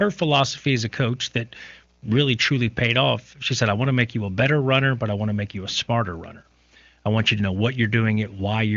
her philosophy as a coach that really truly paid off. She said, "I want to make you a better runner, but I want to make you a smarter runner." I want you to know what you're doing it, why you're